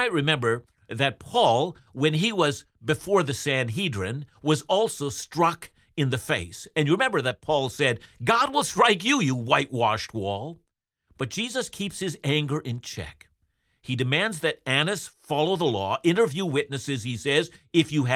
might remember that Paul, when he was before the Sanhedrin, was also struck in the face. And you remember that Paul said, God will strike you, you whitewashed wall. But Jesus keeps his anger in check. He demands that Annas follow the law, interview witnesses, he says. If you